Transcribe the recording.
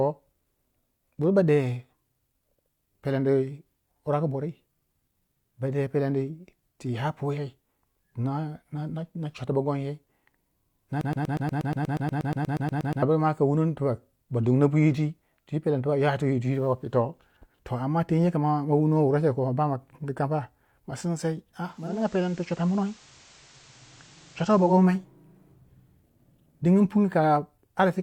ko bur ba de pelendi kurang burui, ba de pelendi ti ya puwei na chwati bagonyoi, na bu ma ka wunoni tibak ba dungna pwi yitwi ti peleni ywa tina ti twi, to amma tenyeu kama wuno wura cika ko kama ba ma kin kamba, ma sinsei a maninga peleni tu chwatamnoi, chwato bago mmai dingin pung ka ar